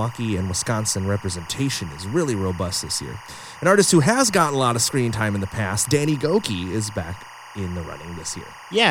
Milwaukee and Wisconsin representation is really robust this year. An artist who has gotten a lot of screen time in the past, Danny Gokey, is back in the running this year. Yeah,